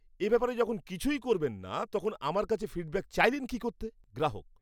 এ ব্যাপারে যখন কিছুই করবেন না তখন আমার কাছে ফিডব্যাক চাইলেন কী করতে? গ্রাহক